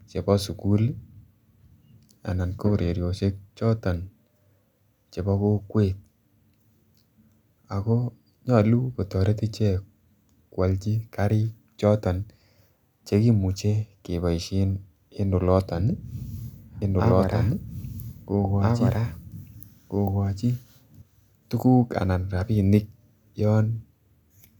chebo sukul ii anan ko ureriosiek choton chebo kokwet ako nyoluu kotoret ichek kwolji karik choton chekimuche keboishen en oloton ak koraa kogochi tuguk anan rabinik yon